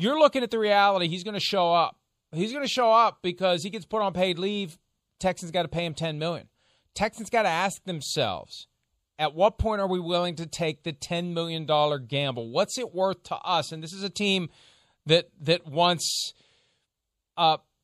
you're looking at the reality. He's going to show up. He's going to show up because he gets put on paid leave. Texans got to pay him 10 million. Texans got to ask themselves at what point are we willing to take the $10 million gamble? What's it worth to us? And this is a team that that once uh